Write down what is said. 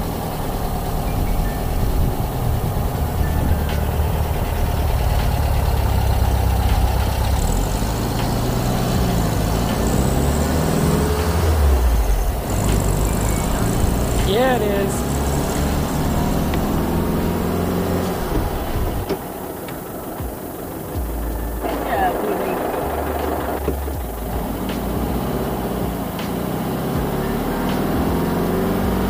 Yeah, it is.